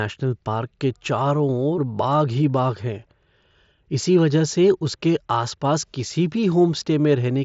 National park के चारों ओर बाघ ही बाघ हैं। इसी वजह से उसके आसपास किसी भी होमस्टे में रहने